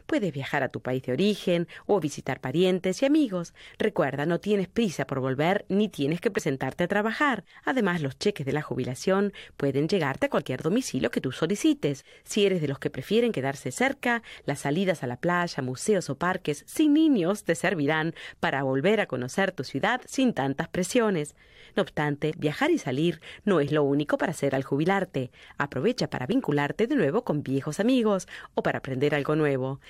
puedes viajar a tu país de origen o visitar parientes y amigos. Recuerda, no tienes prisa por volver ni tienes que presentarte a trabajar. Además, los cheques de la jubilación pueden llegarte a cualquier domicilio que tú solicites. Si eres de los que prefieren quedarse cerca, las salidas a la playa, museos o parques sin niños te servirán para volver a conocer tu ciudad sin tantas presiones. No obstante, viajar y salir no es lo único para hacer al jubilarte. Aprovecha para vincularte de nuevo con viejos amigos o para aprender algo nuevo.